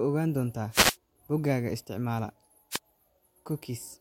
ogaan doontaa boggaga isticmaala cookies?